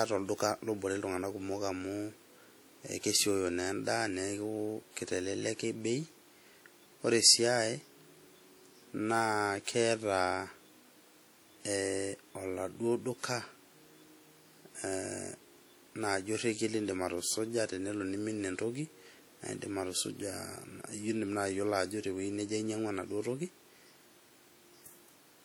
olduka lobore iltunganak kumok amu kesioyo naa enda amu keiteleleki bei. Ore sia ai naa akeeta eeh oladuo duka naaji orekie lindim atusuja tenelo neimin entoki. Naa indim atusuja indim naaji atayiolo ajo tewueji neje anyiangua enaduo toki.